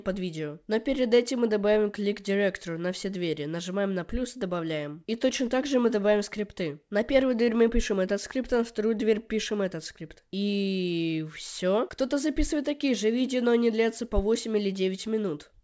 под видео. Но перед этим мы добавим клик директору на все двери. Нажимаем на плюс и добавляем. И точно так же мы добавим скрипты. На первую дверь мы пишем этот скрипт, а на вторую дверь пишем этот скрипт. И все. Кто-то записывает такие же видео, но они длятся по 8 или 9 минут.